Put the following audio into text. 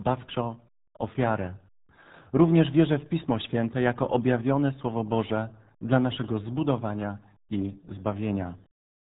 zbawczo ofiarę. Również wierzę w Pismo Święte jako objawione Słowo Boże dla naszego zbudowania i zbawienia.